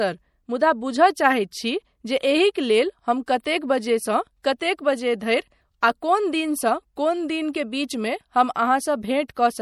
sir मुदा बुझय चाहैत छी जे एहिक लेल हम कतेक बजेसँ कतेक बजे धरि आ कोन दिनसँ कोन दिन के बीचमे हम अहाँसँ भेट कऽ